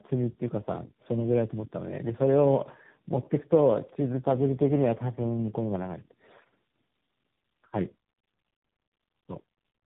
厚みっていうかさ、そのぐらいだと思ったのね。で、それを持ってくと、地図パズル的には多分向こうの方が長い。はい。そう